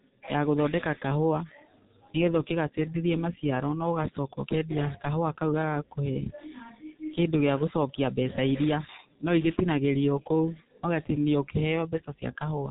ya gũthondeka kahũa nĩgetha ũkĩgacĩrithie maciaro na ũgacoka ũkendia kahũa kau gagakũhe kĩndũ gĩa gũcokia mbeca iria, no igĩtinagĩrio kũu, ũgatinio ĩkĩheo mbeca cia kahũa.